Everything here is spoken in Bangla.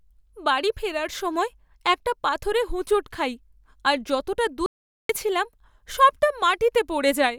বাড়ি ফেরার সময় একটা পাথরে হোঁচট খাই আর যতটা দুধ কিনেছিলাম সবটা মাটিতে পড়ে যায়।